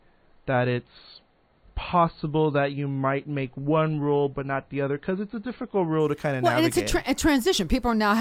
that it's possible that you might make one rule but not the other because it's a difficult rule to kind of well, navigate. Well, it's a, tra- a, transition. People are now